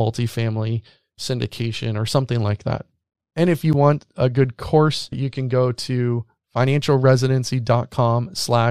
multifamily syndication or something like that. And if you want a good course, you can go to financialresidency.com slash